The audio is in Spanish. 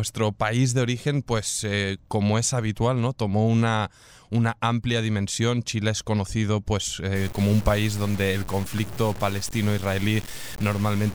vuestro país de origen, pues eh, como es habitual, ¿no? Tomó una, una amplia dimensión. Chile es conocido pues eh, como un país donde el conflicto palestino-israelí normalmente